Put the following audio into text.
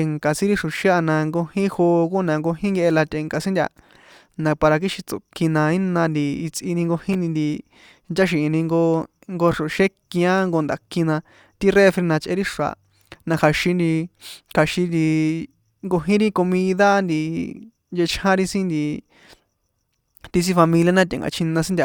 tꞌe̱nka sin xro̱xé na nkojín jugo na nkojin nkehe la tꞌe̱nka sin ntaha na para kixin tso̱kin na ina nti itsꞌini nkojini nti ticháxi̱hin jnko jnko xro̱xé ikin á jnko nda̱kin na ti refri na ichꞌe ti ixra̱ a na kja̱xin kja̱xin nti nkojín ri comida nti nchechján ri sin nti ti sin familia ndá tꞌe̱nka̱chjina sin taha